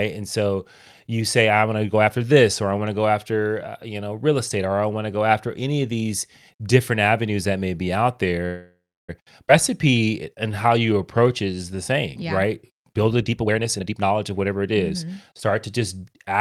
And so you say, I want to go after this, or I want to go after uh, you know real estate, or I want to go after any of these different avenues that may be out there. recipe and how you approach it is the same, yeah. right? build a deep awareness and a deep knowledge of whatever it is. Mm-hmm. start to just